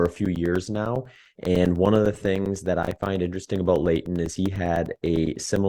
a few years now. And one of the things that I find interesting about Leighton is he had a similar